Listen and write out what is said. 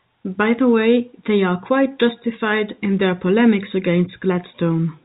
By the way, they are quite justified in their polemics against Gladstone.